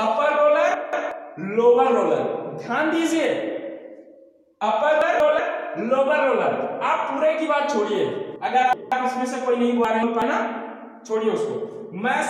अपर roller lower roller ध्यान दीजिए अपर roller lower roller आप पूरे की बात छोड़िए अगर आप इसमें से कोई नहीं बोल पा रहे हैं ना छोड़िए उसको मैं